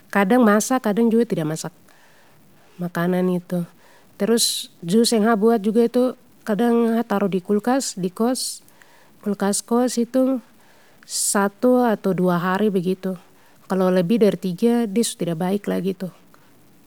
kadang masak kadang juga tida masak, makanan itu, terus jus yang ha buat juga itu kadang ha taruh di kulkas di kos kulkas kos itu, satu atau dua hari begitu, kalo lebih dari tiga de sudah tida baik lagi itu